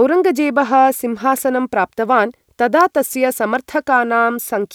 औरङ्गजेबः सिंहासनं प्राप्तवान् तदा तस्य समर्थकानां संख्या